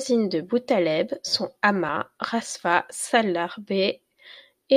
voisines de Boutaleb sont Hamma, Rasfa, Salah Bey